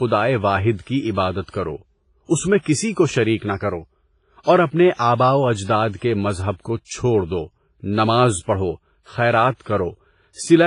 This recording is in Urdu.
خدائے واحد کی عبادت کرو، اس میں کسی کو شریک نہ کرو اور اپنے اٰباء و اجداد کے مذہب کو چھوڑ دو، نماز پڑھو، خیرات کرو، صلہ